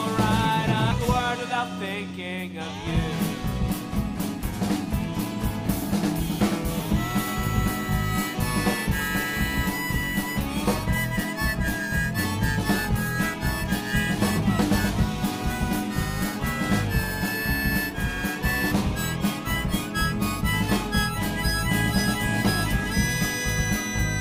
write single word without thinking of you.